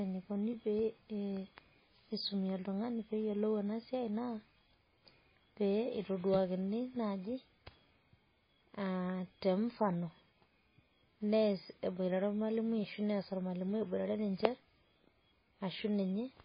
eneikuni pee isumi oltung'ani pee eyiolou ena siai naa pee itoduakini naaji temfano, nees eboitare ormalimui ashu nees ormalimui ebotare ninche ashu ninye,